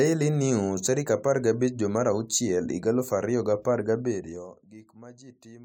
Daily News 15/6/17: "Gik ma Ji Timo